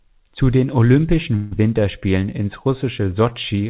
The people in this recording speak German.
Zu den Olympischen Winterspielen ins russische Sotschi